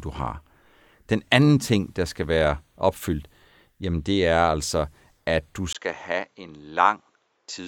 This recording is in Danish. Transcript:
du har. Den anden ting, der skal være opfyldt, jamen det er altså, at du skal have en lang